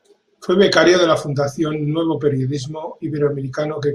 Fue becario de la Fundación Nuevo Periodismo Iberoamericano, que